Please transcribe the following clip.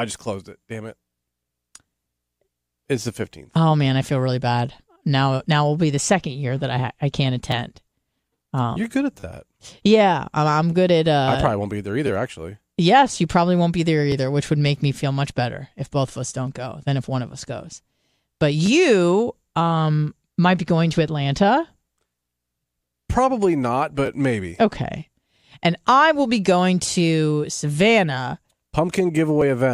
just closed it. Damn it. It's the 15th. Oh, man, I feel really bad now now will be the second year that I I can't attend. Um, You're good at that. Yeah, I'm, I'm good at. Uh, I probably won't be there either. Actually, yes, you probably won't be there either, which would make me feel much better if both of us don't go than if one of us goes. But you um, might be going to Atlanta. Probably not, but maybe. Okay, and I will be going to Savannah. Pumpkin giveaway